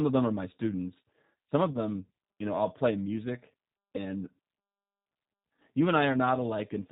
of them are my students. Some of them, you know, I'll play music and you and I are not alike in